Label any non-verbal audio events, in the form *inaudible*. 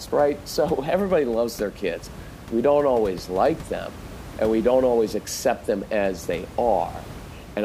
right? So *laughs* everybody loves their kids. We don't always like them and we don't always accept them as they are. And